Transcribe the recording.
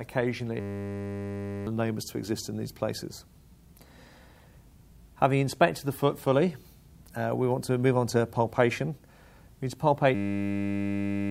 occasionally melanomas to exist in these places. Having inspected the foot fully, we want to move on to palpation. We need to palpate